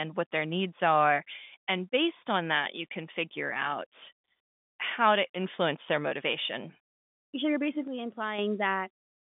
and what their needs are. And based on that, you can figure out how to influence their motivation. So you're basically implying that